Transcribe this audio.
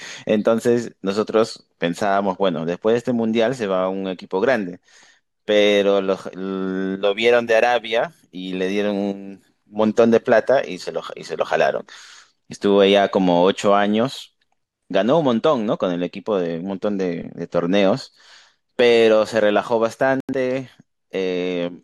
Entonces nosotros pensábamos, bueno, después de este mundial se va un equipo grande, pero lo, lo vieron de Arabia y le dieron un montón de plata y se lo, y se lo jalaron. Estuvo allá como ocho años. Ganó un montón, ¿no? Con el equipo de un montón de, de torneos, pero se relajó bastante eh,